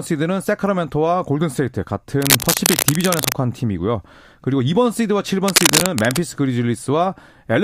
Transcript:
시드는 세카라멘토와 골든스테이트 같은 퍼시픽 디비전에 속한 팀이고요. 그리고 2번 시드와 7번 시드는 멤피스 그리즐리스와 LA